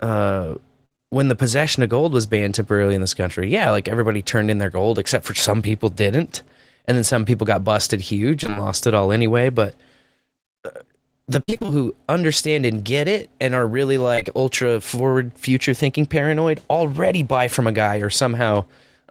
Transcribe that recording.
uh, when the possession of gold was banned temporarily in this country. Yeah, like everybody turned in their gold except for some people didn't. And then some people got busted huge and lost it all anyway. But the people who understand and get it and are really like ultra forward future thinking paranoid already buy from a guy or somehow